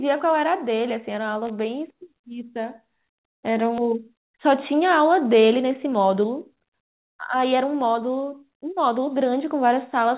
qual era a dele, assim, era uma aula bem esquisita. Era tipo, só tinha aula dele nesse módulo. Aí era um módulo, um módulo grande com várias salas,